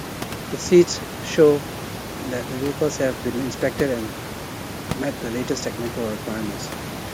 the seats show that the vehicles have been inspected and met the latest technical requirements